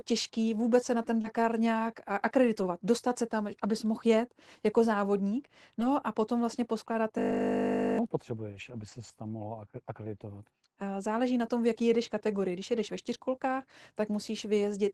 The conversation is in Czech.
těžký vůbec se na ten Dakar nějak akreditovat, dostat se tam, abys mohl jet jako závodník, no a potom vlastně poskládat ten tomu potřebuješ, aby se tam mohlo akreditovat? Záleží na tom, v jaký jedeš kategorii. Když jedeš ve čtyřkolkách, tak musíš vyjezdit,